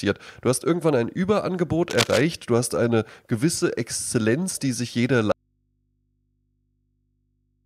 Du hast irgendwann ein Überangebot erreicht, du hast eine gewisse Exzellenz, die sich jeder oder